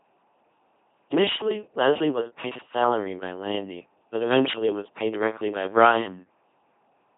Initially, Leslie was paid salary by Landy, but was eventually paid directly by Brian.